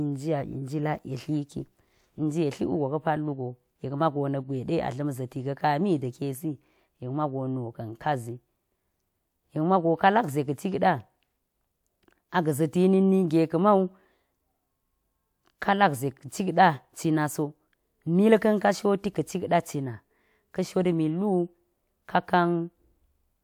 inji, a inji lak yetli ki, inji yetli wu go ka̱ pal wu go, yek mago na̱k gwe ɗe a dla̱m ziti ga̱ kami ga̱ ɗa̱ kesi yek ma go nuka̱n ka zi, yek mago ka lak ze ka̱ cikɗa, a ga̱ za̱ti na̱k ninge ka̱ ma wu, ka lak ze ka̱ cikɗa cina so, milka̱n ka shoti ka̱ cikɗa cina, ka̱ shot mil wu, ka kan